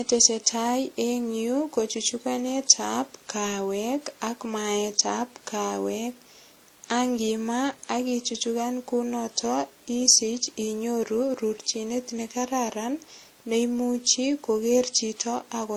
netesetai eng yu kochuchukanetab kaweek ak maaetab kaweek ak imaa ak ichukan kunoto isich inyoru rurchinet nekararan neimuchi koger chito ak